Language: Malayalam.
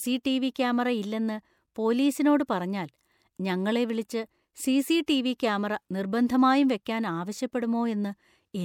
സി.സി.ടി.വി. ക്യാമറ ഇല്ലെന്ന് പോലീസിനോട് പറഞ്ഞാൽ ഞങ്ങളെ വിളിച്ച് സി.സി.ടി.വി. ക്യാമറ നിർബന്ധമായും വെക്കാൻ ആവശ്യപ്പെടുമോ എന്ന്